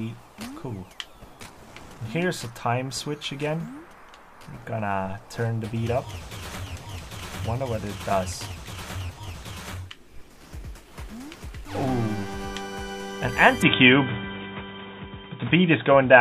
cool. Here's a time switch again. I'm gonna turn the beat up. Wonder what it does. An anti-cube. But the beat is going